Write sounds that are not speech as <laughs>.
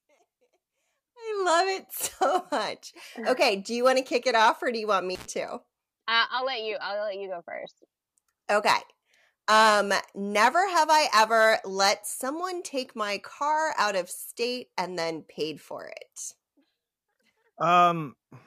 I love it <laughs> so much. Mm. Okay, do you want to kick it off or do you want me to? Uh, I'll let you. I'll let you go first. Okay. Um, never have I ever let someone take my car out of state and then paid for it. Um,